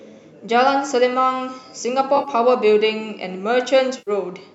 Jalan Selimang Singapore Power Building and Merchant Road